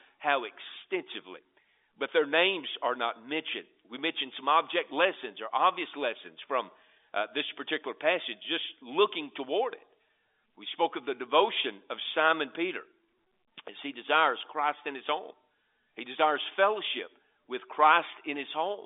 how extensively, but their names are not mentioned. We mentioned some object lessons or obvious lessons from uh, this particular passage, just looking toward it. We spoke of the devotion of Simon Peter as he desires Christ in his home. He desires fellowship with Christ in his home.